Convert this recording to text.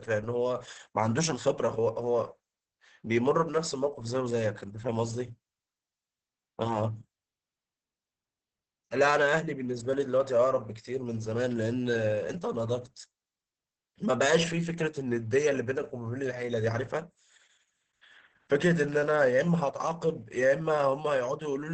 لان هو ما عندوش الخبره هو هو بيمر بنفس الموقف زيه زيك انت فاهم قصدي اه لا انا اهلي بالنسبه لي دلوقتي اقرب بكتير من زمان لان آه، انت نضجت ما بقاش في فكره النديه اللي بينك وما بين العيله دي عارفها فكرة ان انا يا اما هتعاقب يا اما هم هيقعدوا يقولوا